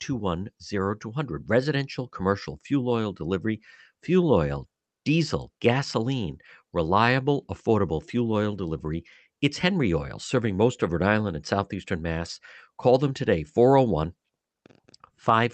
521 0200. Residential commercial fuel oil delivery. Fuel oil diesel, gasoline, reliable, affordable fuel oil delivery. It's Henry Oil, serving most of Rhode Island and southeastern Mass. Call them today, 401